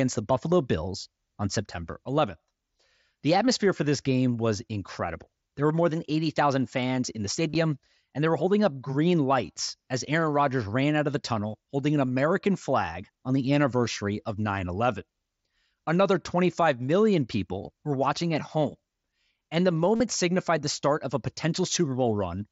against the Buffalo Bills on September 11th. The atmosphere for this game was incredible. There were more than 80,000 fans in the stadium, and they were holding up green lights as Aaron Rodgers ran out of the tunnel holding an American flag on the anniversary of 9 11. Another 25 million people were watching at home, and the moment signified the start of a potential Super Bowl run